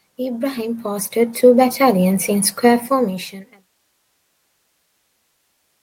Ibrahim posted two battalions in square formation at the flanks to guard against encirclement.